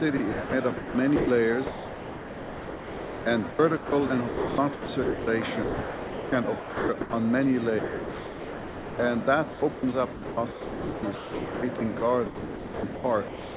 city is made up of many layers and vertical and horizontal circulation can occur on many layers. And that opens up the possibilities for creating gardens and parks